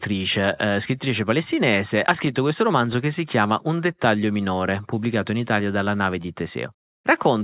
scrittrice. Uh, scrittrice palestinese ha scritto questo romanzo che si chiama Un dettaglio minore, pubblicato in Italia dalla nave di Teseo. Racconta